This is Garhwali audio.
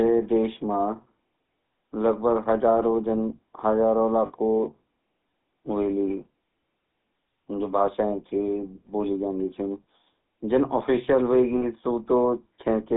देश म लगभग हजारों जन हजारों लाखांे होएगी जु भाषायें छ बोली जांदी छन जन आॅफिसियल होएगी सु तो छईं